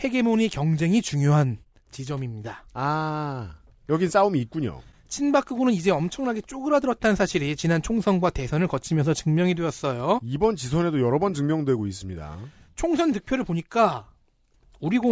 헤게모니 경쟁이 중요한 지점입니다. 아, 여긴 싸움이 있군요. 친박 그우는 이제 엄청나게 쪼그라들었다는 사실이 지난 총선과 대선을 거치면서 증명이 되었어요. 이번 지선에도 여러 번 증명되고 있습니다. 총선 득표를 보니까 우리